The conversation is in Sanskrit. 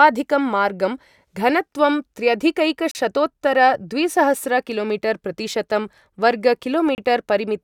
सर्वाधिकं मार्ग घनत्वं त्र्यधिकैकशतोत्तरद्विसहस्र किलो मीटर् प्रतिशतं वर्ग कि.मी.परिमितम्